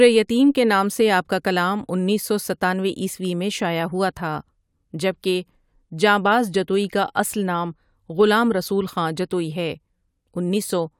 دُرِّیتیم کے نام سے آپ کا کلام انیس سو ستانوے عیسوی میں شائع ہوا تھا جبکہ جانباز جتوئی کا اصل نام غلام رسول خاں جتوئی ہے